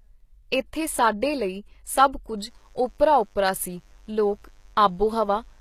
ਏਥੇ ਸਾਡੇ ਲਈ ਸਭ ਕੁੱਝ ਓਪਰਾ-ਓਪਰਾ ਸੀ - ਲੋਕ, ਆਬੋ ਹਵਾ,